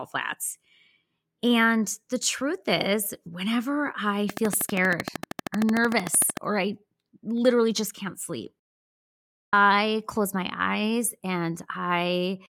flats. And the truth is, whenever I feel scared or nervous or I literally just can't sleep, I close my eyes and I